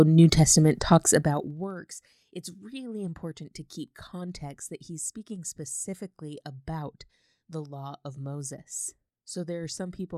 New Testament talks about works, it's really important to keep context that he's speaking specifically about the law of Moses. So there are some people